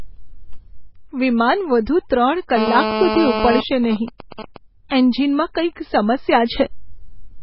વિમાન વધુ ત્રણ કલાક સુધી ઉપડશે નહીં. એન્જિનમાં કંઈક સમસ્યા છે.